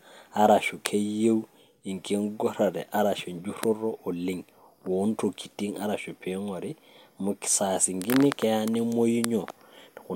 arashu keyieu enkigurrare arashu enjurroto oleng ontokitin arashu ping'ori amu saa zingine keya nemuoyu nyoo?